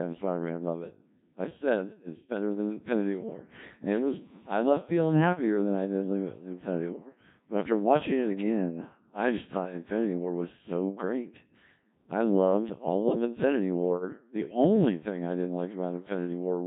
to Spider-Man above it. I said it's better than Infinity War, and it was. I left feeling happier than I did leaving Infinity War. But after watching it again, I just thought Infinity War was so great. I loved all of Infinity War. The only thing I didn't like about Infinity War